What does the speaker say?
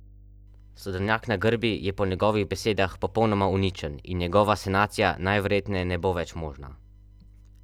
Sadovnjak na Grbi je po njegovih besedah popolnoma uničen in njegova sanacija najverjetneje ne bo več možna.